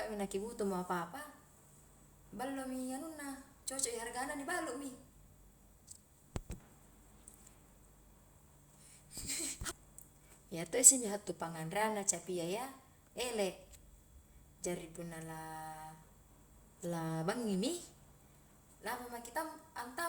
mi naki butuh mo apa-apa ballomi anunna cocok i hargana ni balumi, iya to isse injo hattu pangangreangnna capia iyya, ele jari punna la-la bangi mi lampa maki tam-antambangi